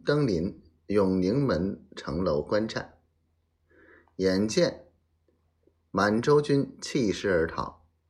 登临永宁门城楼观战，眼见满洲军弃尸而逃，